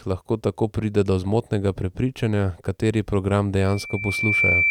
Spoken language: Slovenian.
lahko tako pride do zmotnega prepričanja, kateri program dejansko poslušajo.